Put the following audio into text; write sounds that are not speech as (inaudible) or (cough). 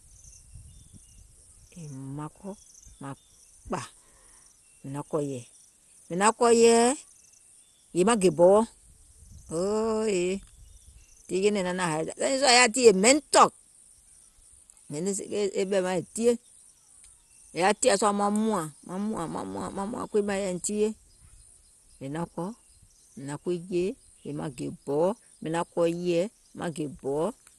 mìŋ naŋ kɔ̀ yɛ̀ɛ, yèè maŋ gè bɔwɔ, taìŋ nii sùȧ yaȧ tììyè mental, è yaȧ tìȧ sùȧ maŋ mùȧŋ, (hesitation) maŋ mùȧŋ kui mȧŋ è yȧìŋ tiiye, mìŋ naŋ kɔ̀ mìŋ naŋ kui jeè mìŋ naŋ gè bɔwɔ, maŋ kɔ̀ yɛ̀ɛ maŋ gè bɔwɔ,